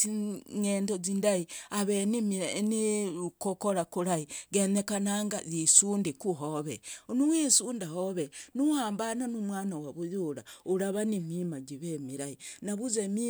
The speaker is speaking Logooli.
nizing'endo zindahi, ave nokokora ukurai genyekana isundeku hove. Nwisunda have nuhambana numwana wa vuyu ura urava ni mima jive mirai. Navuza mima